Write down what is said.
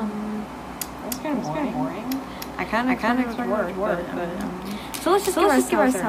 kind of boring. I kind of expected it to work, but um, so let's just give ourselves